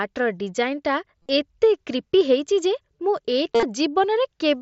ଡିଜାଇନ୍‌ଟା ଏତେ କ୍ରିପି ହେଇଛି ଯେ ମୁଁ ଏଇଟା ଜୀବନରେ କେବେ